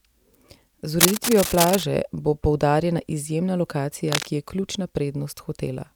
Z ureditvijo plaže bo poudarjena izjemna lokacija, ki je ključna prednost hotela.